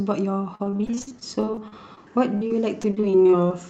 about your hobbies so what do you like to do in your free